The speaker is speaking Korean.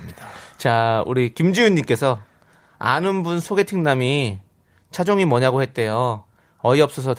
자 우리 김지윤님께서 아는 분 소개팅남이 차종이 뭐냐고 했대요. 어이없어서